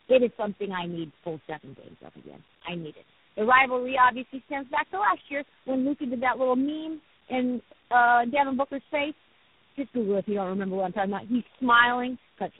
it is something I need full seven games of again. I need it. The rivalry obviously stems back to last year when Luka did that little meme in uh, Devin Booker's face. Just Google if you don't remember what I'm talking about. He's smiling because